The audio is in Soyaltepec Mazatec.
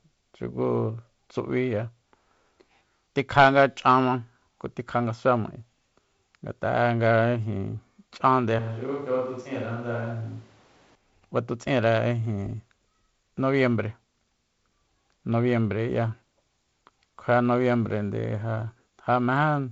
xuku tsub'iya tikja nga ch'an ma ku tikja nga sué ma ngat'a'e nga ijin ch'ande ja xuku kjibatutsinre janda ijin batutsinre ijin nobiembre- nobiembreya kjue nobiembrende ja- ja mejé